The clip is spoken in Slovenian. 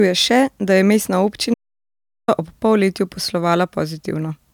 je še, da je Mestna občina ob polletju poslovala pozitivno.